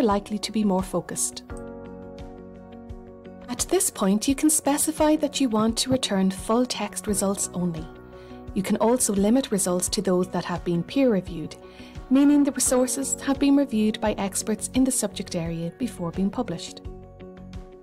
likely to be more focused. At this point, you can specify that you want to return full text results only. You can also limit results to those that have been peer reviewed, meaning the resources have been reviewed by experts in the subject area before being published.